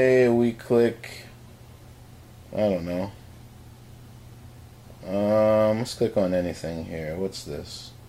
we click, I don't know. Um, let's click on anything here. What's this?